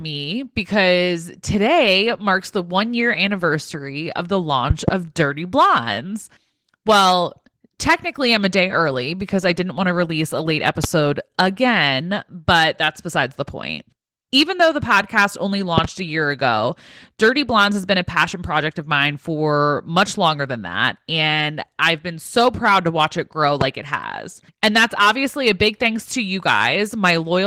me because today marks the one year anniversary of the launch of Dirty Blondes. Well, technically, I'm a day early because I didn't want to release a late episode again, but that's besides the point. Even though the podcast only launched a year ago, Dirty Blondes has been a passion project of mine for much longer than that. And I've been so proud to watch it grow like it has. And that's obviously a big thanks to you guys, my loyal